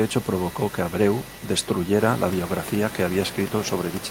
hecho provocó que Abreu destruyera la biografía que había escrito sobre dicha